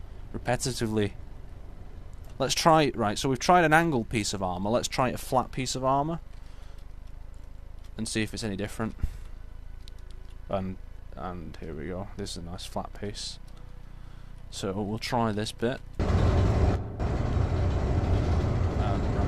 repetitively. Let's try it. Right, so we've tried an angled piece of armor. Let's try a flat piece of armor. And see if it's any different. And and here we go. This is a nice flat piece. So we'll try this bit.